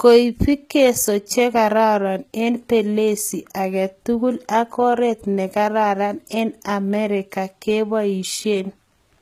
koip vigezo chekaran en pelezi agetigul, ak oret ne karan en amerika kopaishen